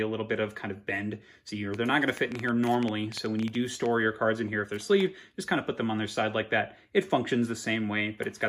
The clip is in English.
a little bit of kind of bend. So you're, they're not going to fit in here normally. So when you do store your cards in here, if they're sleeve, just kind of put them on their side like that. It functions the same way, but it's got